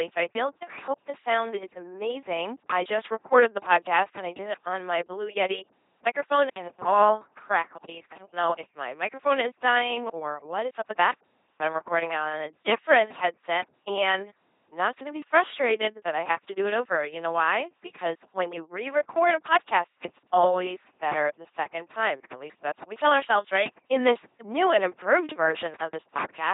Fifield, and I hope the sound is amazing. I just recorded the podcast and I did it on my Blue Yeti microphone, and it's all crackly. I don't know if my microphone is dying or what is up with that, but I'm recording on a different headset and not going to be frustrated that I have to do it over. You know why? Because when you re record a podcast, it's always better the second time. At least that's what we tell ourselves, right? In this new and improved version of this podcast,